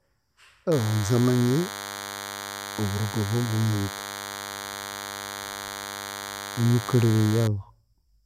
Abuuze amanye, oburugo bw'ogu- bw'ogumuntu n'emikorere yaabo,